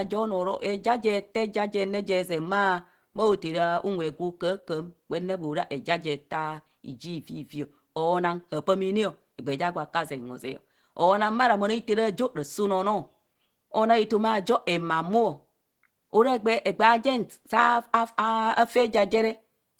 je onuo ero eja je taa eja jen ne je zen bha unwe gwo kahakaha gwenne mora eja je taa yi ivivivi aonang hapemana egbee ja gwa zeng o zzee onaa bha ramon ithera aajo ra sa unoonoo, anaa etoma ajo emamu, egbee ajen saafa eje jere